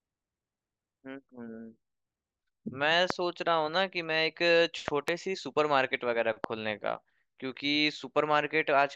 हम्म हम्म। मैं सोच रहा हूँ ना कि मैं एक छोटे सी सुपरमार्केट वगैरह खोलने का क्योंकि सुपरमार्केट आजकल